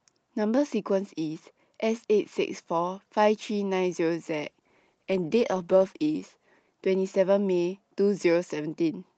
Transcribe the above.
Number sequence IS S eight six four five three nine Zero Z and Date of birth IS twenty seventeen May two Zero seventeen